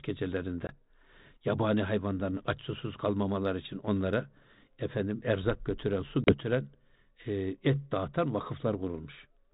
gecelerinde yabani hayvanların aç susuz kalmamaları için onlara efendim erzak götüren, su götüren, e, et dağıtan vakıflar kurulmuş.